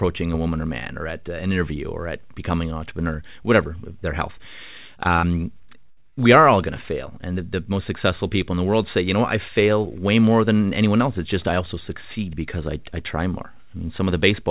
approaching a woman or man, or at uh, an interview, or at becoming an entrepreneur, whatever their health. Um, we are all going to fail, and the, the, most successful people in the world say, you know, what? I fail way more than anyone else. It's just I also succeed because I I try more. I mean, some of the baseball